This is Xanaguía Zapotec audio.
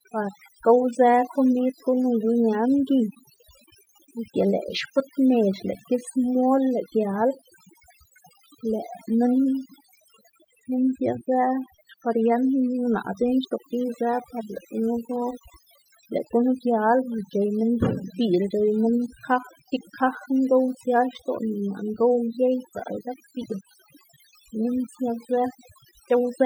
Par gowzë komid guꞌn uyuña mgiy y lëꞌ xkut mec̲h̲ lëꞌ gis mol lëꞌ gial, lëꞌ minn minn siazë xpariend unaꞌ dzekna xdoꞌpgiyzë par lëꞌ gunu gow, lëꞌ gunu gial per c̲h̲ey minn giat biꞌl, c̲h̲ey minn kaj ti kaj ngow sia xdoꞌn unaꞌ ngow uyey sdzaꞌl giat biꞌl, minn siazë c̲h̲owzë